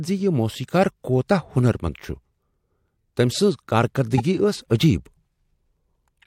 زِ یہِ موسیقار کوتاہ ہنر مند چھ۔ تٔمۍ سنٛز کار کردگی ٲس عجب ۔